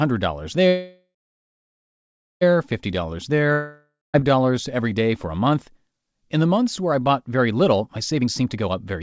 $100 there, $50 there, $5 every day for a month. In the months where I bought very little, my savings seemed to go up very